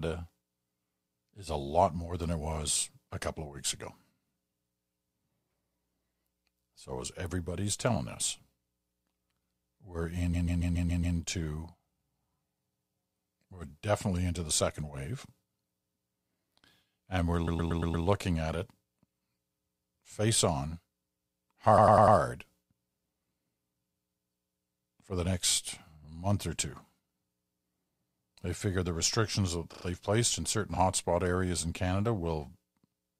is a lot more than it was a couple of weeks ago. So, as everybody's telling us, we're into, we're definitely into the second wave. And we're looking at it face on hard for the next month or two. They figure the restrictions that they've placed in certain hotspot areas in Canada will